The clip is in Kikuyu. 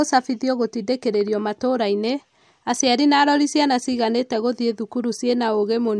gũcabithio gũtindĩkirĩrio matũrainĩ ; aciari na arori ciana ciganĩte gũthiĩ thukuru ciĩna ũgĩ